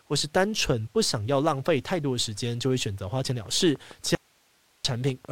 或是单纯不想要浪费太多的时间，就会选择花钱了事。钱产品，